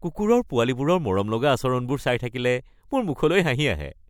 কুকুৰৰ পোৱালীবোৰৰ মৰমলগা আচৰণবোৰ চাই থাকিলে মোৰ মুখলৈ হাঁহি আহে।